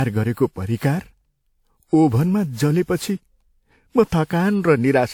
गरेको परिकार ओभनमा जलेपछि म थकान र निराशाले